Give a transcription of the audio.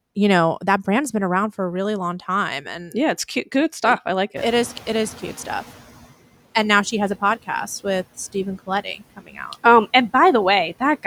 you know, that brand's been around for a really long time. And yeah, it's cute, good stuff. It, I like it. It is, it is cute stuff. And now she has a podcast with Stephen Colletti coming out. Um, and by the way, that